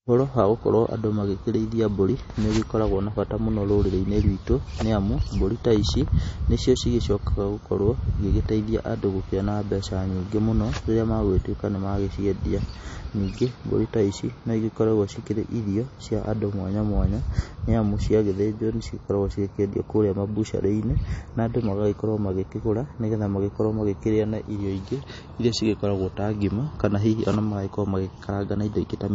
Ũhoro wa gũkorwo andũ magĩkĩrĩithia mbũri nĩ ũgĩkoragwo na bata mũno rũrĩrĩ-inĩ rwitũ, nĩ amu mburi ta ici, nĩ cio cigĩcokaga gũkorwo igĩgĩteithia andũ gũkĩona mbeca nyingĩ mũno rĩrĩa magũgĩtuĩka nĩ magĩciendia. Ningĩ mbũri ta ici no igĩkoragwo cikĩrĩ irio cia andũ mwanya mwanya, nĩ amu cia gĩthĩnjwo nĩ cigĩkoragwo cigĩkĩendio kũrĩa mabucarĩ-inĩ, na andũ magagĩkorwo magĩkĩgũra, nĩgetha magĩkorwo magĩkĩrĩa na irio ingĩ irĩa cigĩkoragwo ta ngima, kana hihi ona magagĩkorwo magĩkaranga na indo ingĩ ta